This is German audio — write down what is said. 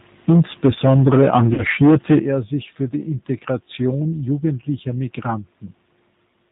Insbesondere engagierte er sich für die Integration jugendlicher Migranten.